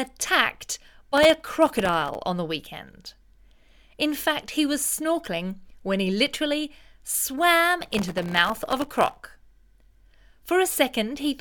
attacked by a crocodile on the weekend. In fact, he was snorkeling when he literally swam into the mouth of a croc. For a second, he